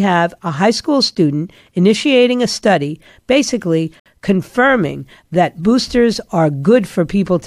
have a high school student initiating a study, basically confirming that boosters are good for people to